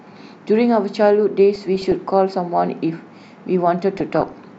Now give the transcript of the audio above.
during our childhood days we would call someone if we wanted to talk